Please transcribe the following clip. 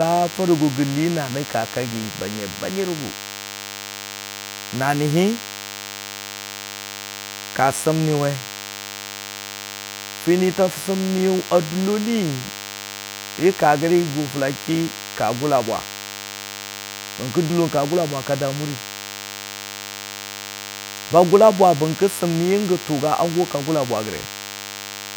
bə faʊ bə lii naani ka kaggi ba nyə banyərəgʊ, nani hə ka sɨmni we, fini ta sɨmme a dəllonni, gʊ fʊlla ki ka gʊlla bwa, bəng kə dəllon ka gʊlla bwa ka daa muri, bə gʊlla bwa bən kə sɨmni gə tʊ ngo hangʊ ka gʊlla bwa gəri,